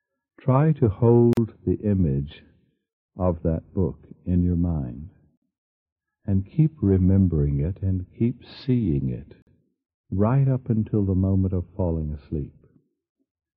try to hold the image of that book in your mind and keep remembering it and keep seeing it right up until the moment of falling asleep